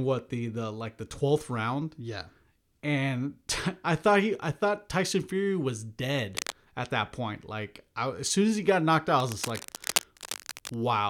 what the the like the twelfth round. Yeah, and t- I thought he I thought Tyson Fury was dead at that point. Like I, as soon as he got knocked out, I was just like, wow,